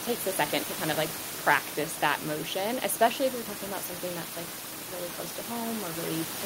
takes a second to kind of like practice that motion, especially if you're talking about something that's like really close to home or really